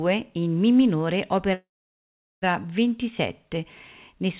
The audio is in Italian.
2 in Mi minore, opera 27, nei